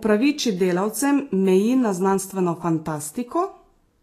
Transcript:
opraviči delavcem, meji na znanstveno fantastiko!